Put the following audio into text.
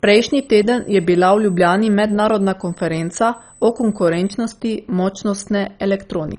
Prejšnji teden je bila v Ljubljani mednarodna konferenca o konkurenčnosti močnostne elektronike.